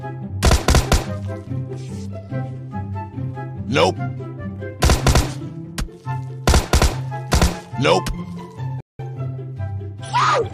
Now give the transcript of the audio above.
Nope. Nope. Oh,